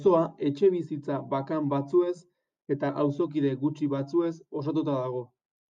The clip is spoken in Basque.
Auzoa etxebizitza bakan batzuez eta auzokide gutxi batzuez osatuta dago.